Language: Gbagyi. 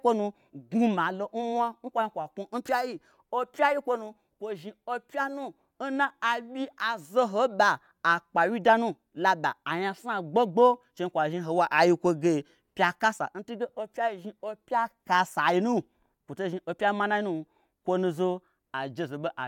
kwonu gnwuma lo nmwa n kwazhni kwa knwu n pyayi. opyai n kwonu kwo zhni opyanu nna aɓyi azoho nɓa akpawyi danu laba anyasna gbogbo chenu kwa zhni hawo aiyi kwoge pyakasa ntunge opyai zhni opya kasa yinu kwoto zhni opya manai nu kwonu zo ajeze ɓe